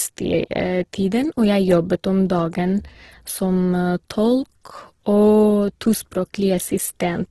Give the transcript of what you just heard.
kveldstid tiden og jeg jobbet om dagen, som tolk og tospråklig assistent.